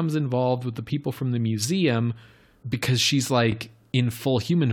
involved with the people from the museum because she's like in full human